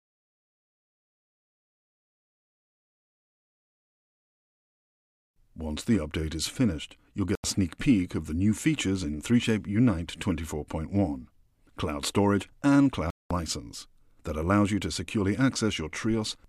Once the update is finished, you'll get sneak peek of the new features in 3Shape Unite 24.1, Cloud Storage and Cloud License that allows you to securely access your Trios